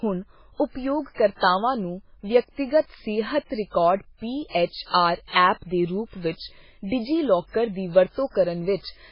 ਹੁਣ ਉਪਯੋਗਕਰਤਾਵਾਂ ਨੂੰ ਵਿਅਕਤੀਗਤ ਸਿਹਤ record P H R app ਦੇ ਰੂਪ ਵਿੱਚ ਡਿਜੀਲੌਕਰ ਦੀ ਵਰਤੋਂ ਕਰਨ ਵਿੱਚ